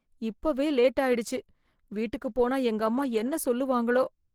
இப்பவே லேட் ஆயிடுச்சு வீட்டுக்கு போன எங்க அம்மா என்ன சொல்லுவாங்களோ?